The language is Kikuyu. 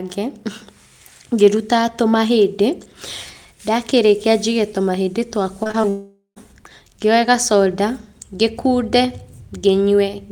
ngĩrutaga tũmahĩndĩ, ndakĩrĩkia njige tũmahĩndĩ twakwa hau ngĩoye gacoda, ngĩkunde ngĩnywe,